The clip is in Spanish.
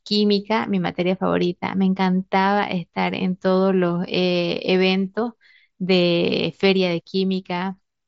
química, mi materia favorita. Me encantaba estar en todos los eh, eventos de feria de química.